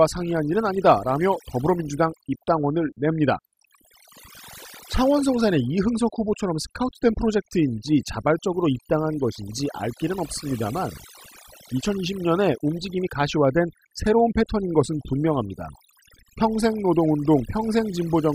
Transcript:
상의한 일은 아니다. 라며 더불어민주당 입당원을 냅니다. 창원성산의 이흥석 후보처럼 스카우트된 프로젝트인지 자발적으로 입당한 것인지 알 길은 없습니다만 2020년에 움직임이 가시화된 새로운 패턴인 것은 분명합니다. 평생 노동운동, 평생 진보정당